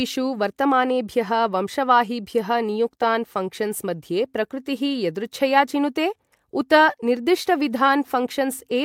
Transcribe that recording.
वर्तमानेभ्यः वंशवाहिभ्यः नियुक्तान् फङ्क्षन्स् मध्ये प्रकृतिः यदृच्छया चिनुते? उत निर्दिष्टविधान् फङ्क्षन्स्